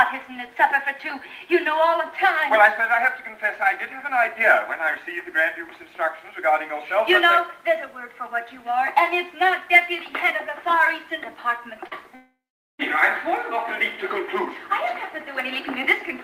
isn't it? Supper for two. You know all the time. Well, I suppose I have to confess I did have an idea when I received the Grand Duke's instructions regarding yourself. You know, there's a word for what you are, and it's not deputy to this conclusion,